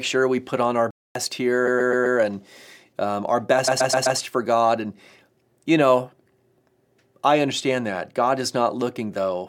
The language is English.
sure we put on our best here and um, our best for God. And, you know, I understand that. God is not looking, though,